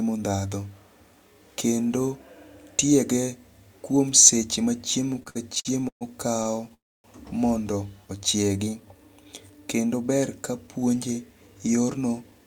dhadho. Kendo tiege kuom seche ma chiemo ka chiemo kaw mondo ochiegi. Kendo ber kapuonje yorno